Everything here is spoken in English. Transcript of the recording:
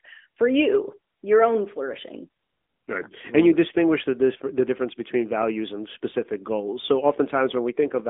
for you your own flourishing Right. And you distinguish the the difference between values and specific goals. So oftentimes when we think of